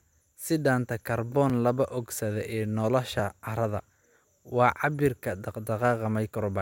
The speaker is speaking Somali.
sii daynta kaarboon laba ogsaydh ee noolaha carrada, waa cabbirka dhaqdhaqaaqa microbial.